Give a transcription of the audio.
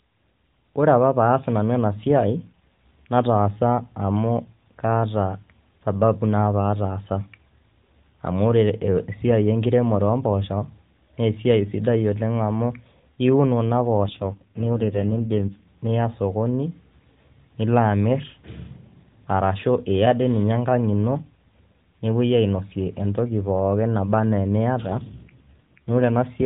Ore apa paas nanu ena siai nataasa amu kaata sababu naa pee ataasa, amu ore esia enkiremore oo mpoosho naa esia sidai oleng amu iun kuna poosho naa ore pee indip niya sokoni nilo amirr arashu iya dii ninye enkang ino nepuoi ainosie entoki pookin naba enaa eniyata naa ore ena siai